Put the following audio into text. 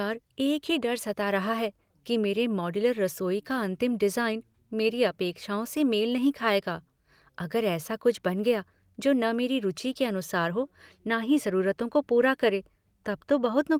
बार एक ही डर सता रहा है कि मेरे मॉड्यूलर रसोई का अंतिम डिज़ाइन मेरी अपेक्षाओं से मेल नहीं खाएगा। अगर ऐसा कुछ बन गया जो न मेरी रुचि के अनुसार हो न ही ज़रूरतों को पूरा करे, तब तो बहुत